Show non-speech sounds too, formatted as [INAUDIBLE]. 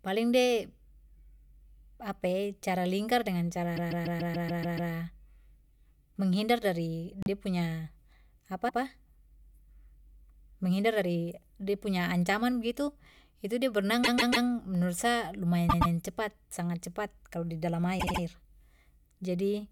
paling de, apa e, cara lingkar dengan cara menghindar dari de punya, [HESITATION] menghindar dari de punya ancaman begitu, itu de berenang menurut saya lumayan cepat, sangat cepat, kalau di dalam air. Jadi,